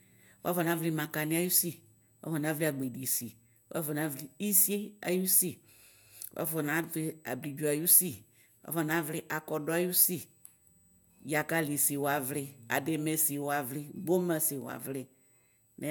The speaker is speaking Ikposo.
dzakalisi wavli ademɛsi wavli gbomasi wavli